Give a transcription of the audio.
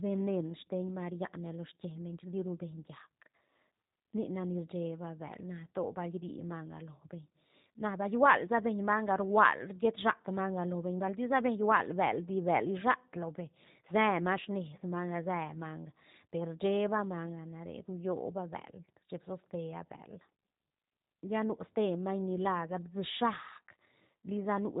venen steiñ manga rian ne lo shikien beñ chic ti ru beñ yác nic nac ni rsheba bël to bal ri manga lo beñ na bal rhual sabeñ manga rual riet shat manga lo beñ val tisa beñ gual bël ti bël shiat lo beñ se manga shines manga se manga per rsheba manga na re ru lloba bël rsheb tostea bël lla nu ste maiñ ni lasa bsi shaac lisa nu